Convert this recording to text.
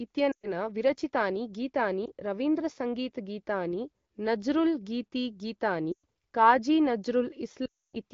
इत्यनेन विरचितानि, गीतानि रवीन्द्रसङ्गीत् गीतानि, नज़्रुल् गीति गीतानि काजी नज़्रुल् इस्लाम्